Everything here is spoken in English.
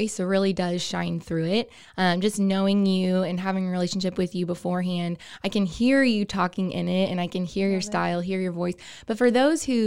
really does shine through it. Um, just knowing you and having a relationship with you beforehand, I can hear you talking in it and I can hear your style, hear your voice. But for those who